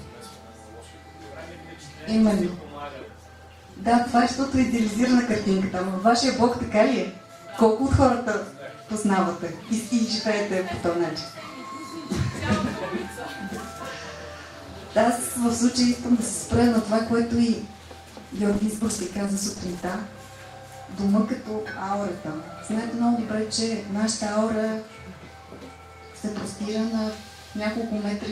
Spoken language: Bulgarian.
Именно. Да, това е защото идеализирана картинката. Във вашия бог, така ли е? Колко от хората познавате и, и живеете по този начин? Аз в случай искам да се спра на това, което и Георги Изборски каза сутринта, дома като аурата. Знаете много добре, че нашата аура се простира на няколко метра